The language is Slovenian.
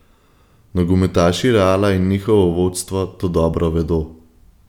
Nogometaši Reala in njihovo vodstvo to dobro vedo.